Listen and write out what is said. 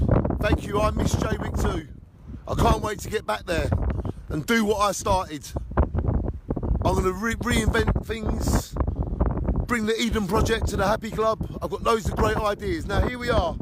Thank you. I miss Jaywick too. I can't wait to get back there and do what I started. I'm going to re reinvent things bring the Eden Project to the Happy Club. I've got loads of great ideas. Now, here we are,